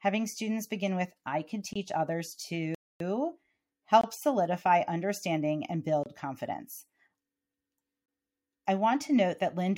having students begin with, I can teach others to, helps solidify understanding and build confidence. I want to note that Lynne